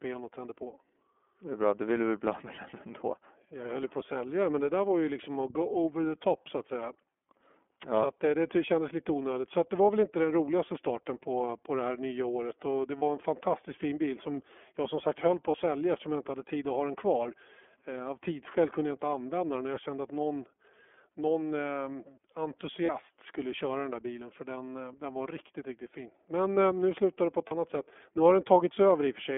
kupén och tände på. Det är bra, du ville väl bli av med den ändå? Jag höll ju på att sälja men det där var ju liksom att gå over the top så att säga. Ja. Så att det, det kändes lite onödigt. Så att det var väl inte den roligaste starten på, på det här nya året. Och det var en fantastiskt fin bil som jag som sagt höll på att sälja eftersom jag inte hade tid att ha den kvar. Eh, av tidsskäl kunde jag inte använda den och jag kände att någon någon eh, entusiast skulle köra den där bilen för den, eh, den var riktigt, riktigt fin. Men eh, nu slutar det på ett annat sätt. Nu har den tagits över i och för sig